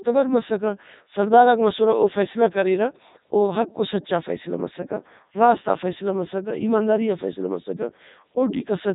معتبر مسکہ سڑداراک مسرہ او فیصلہ کریرہ او حق ؤ سچا فیصلہ مسکہ راستا فیصلہ مسکہ ایمانداری آ فیصلہ مسکہ اوٹی کس